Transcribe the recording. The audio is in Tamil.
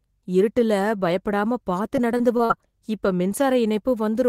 இருட்டுல பயப்படாம பார்த்து நடந்து வா. இப்ப மின்சார இணைப்பு வந்துரும்.